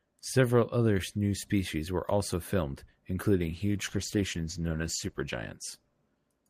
Several other new species were also filmed, including huge crustaceans known as supergiants.